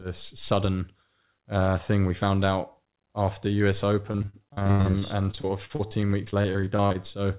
a sudden uh, thing. We found out after US Open, um, and sort of 14 weeks later, he died. So